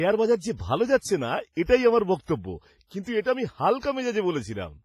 শেয়ারবাজার যে ভালো যাচ্ছে না, এটাই আমার বক্তব্য। কিন্তু এটা আমি হালকা মেজাজে বলেছিলাম।